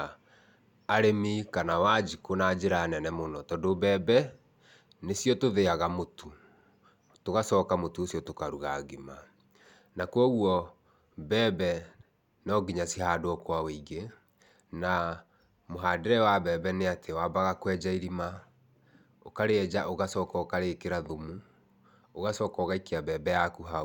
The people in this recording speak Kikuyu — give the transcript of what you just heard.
arĩmĩ kana Wanjikũ na njĩra nene mũno, tondũ mbembe nĩcio tũthĩaga mũtu, tũgacoka mũtu ũcio tũkaruga ngima na kugwo mbembe no nginya cihandwo kwa ũingĩ, na mũhandĩre wa mbembe nĩ atĩ, wambaga kwenja irima, ũkarĩenja ũgacoka ũkarĩkĩra thumu, ũgacoka ũgaikia mbembe yaku hao